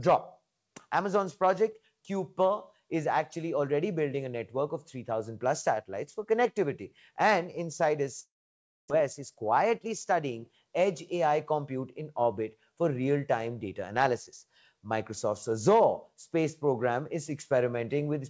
drop. Amazon's project Kuiper is actually already building a network of 3000 plus satellites for connectivity. And insiders AWS is quietly studying edge AI compute in orbit for real-time data analysis. Microsoft's Azure space program is experimenting with